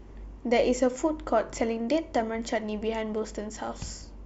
There IS A Food Court Selling Date Tamarind Chutney behind Boston's House